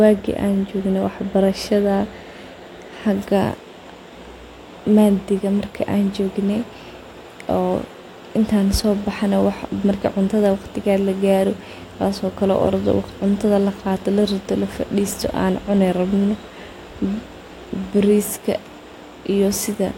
wagi an jogne wax barashada xaga madiga marki an jogne inti ansobaxno waqtiga cuntada marki lagaro in an fadisano cuntada soqadano wada cuno baris a iyo